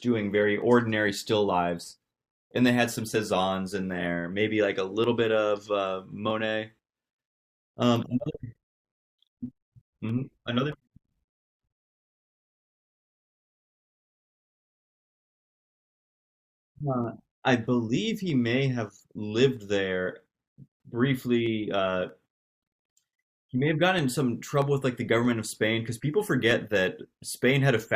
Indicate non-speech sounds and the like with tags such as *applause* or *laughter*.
doing very ordinary still lives. And they had some Cezannes in there, maybe like a little bit of uh, Monet. Um, another, *laughs* mhm, another uh, I believe he may have lived there briefly. Uh, he may have gotten in some trouble with like the government of Spain because people forget that Spain had a